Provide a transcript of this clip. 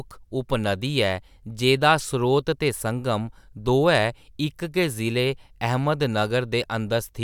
उप-नदी ऐ जेह्‌दा स्रोत ते संगम दोऐ इक गै जिले-अहमदनगर दे अंदर